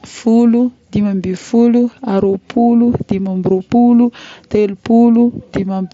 folo, dimiambefolo, aroapolo, dimiamberoapolo, telopolo,